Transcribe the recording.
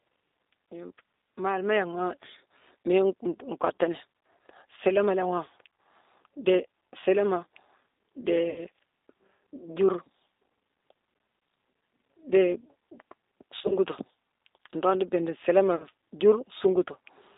Yoo maalema yanghma miine nkottuni: siiliimala ghoone, dii siiliima, dii juur, dii suunguto (nroog nruu bindi siilimas), juur (suunguto).